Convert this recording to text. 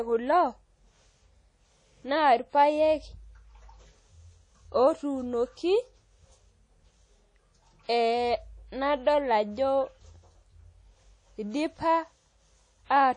kulo naa irpaek ootuunoki, nadol ajo idipa